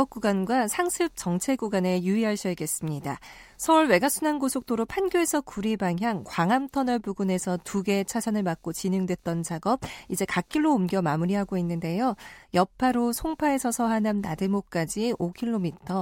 구간과 상습 정체 구간에 유의하셔야겠습니다. 서울 외곽순환고속도로 판교에서 구리 방향 광암터널 부근에서 두 개의 차선을 막고 진행됐던 작업, 이제 갓길로 옮겨 마무리하고 있는데요. 여파로 송파에서 서하남 나대목까지 5km